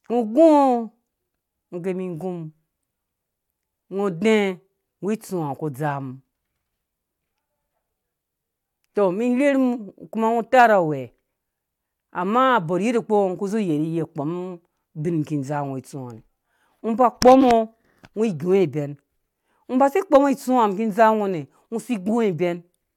ngɔ zungɔ ngɔ gɛ mi igumum ngɔ dɛɛ nggu itsũwãha ngɔ ku dzaa mum tɔ mum rherhum kuma ngɔ utarko uwɛ amma abɔr. yeda kpungɔ ku zĩ yɛru yei kpɔm bin ki dzaa ngɔ itsũwãha ngɔ ba kpɔmɔ itsũwã ngɔ gungɔ ibɛn ngɔ basi kpɔmɔ itsũwã miki dzaa nɔ nɛ ngɔ si gung ibɛm.